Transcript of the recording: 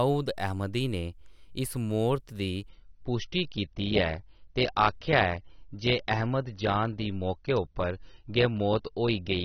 दाऊद अहमदी ने इस मौत दी पुश्टी कीती ऐ ते आखेआ ऐ जे अहमद-जान दी मौके उप्पर गै मौत होई गेई